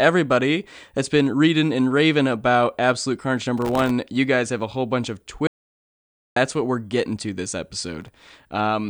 everybody that's been reading and raving about Absolute Crunch Number One. You guys have a whole bunch of Twitter That's what we're getting to this episode. Um,